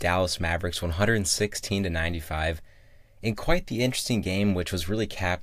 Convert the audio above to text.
Dallas Mavericks 116 to 95 in quite the interesting game, which was really capped